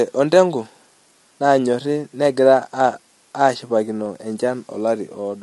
o ndegu naanyori negira aashipakino enchan olari oodo.